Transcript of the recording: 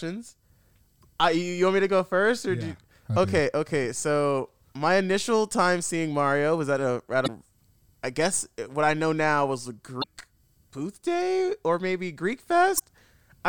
impressions. I you, you want me to go first or yeah, you, okay do. okay so my initial time seeing Mario was at a at I guess what I know now was a Greek booth day or maybe Greek fest. I